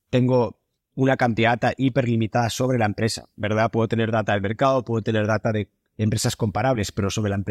tengo una cantidad hiper limitada hiperlimitada sobre la empresa, ¿verdad? Puedo tener data del mercado, puedo tener data de empresas comparables, pero sobre la empresa